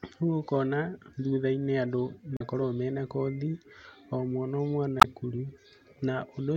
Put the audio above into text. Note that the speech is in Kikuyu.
Rĩu ũkona thutha-inĩ andũ nĩmagakorwo mena kothi,o mwana o mwana thukuru na ũndũ